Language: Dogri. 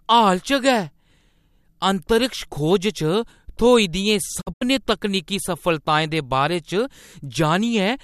हाल च गै अंतरिक्ष खोज च थ्होई दियें सभनें तकनीकी सफलताएं दे बारे च जानियै